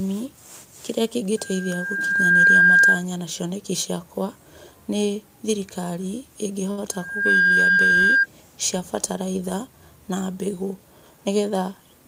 kĩrĩa kĩngĩkinyanĩria matanya na cioneki ciakwa nĩ thirikari ĩngĩhota kũgũithia mbei cia bataraica na mbegũ. Nĩ getha